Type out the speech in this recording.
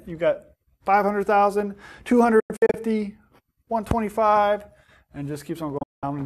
you've got 500,000, 250, 125, and just keeps on going down and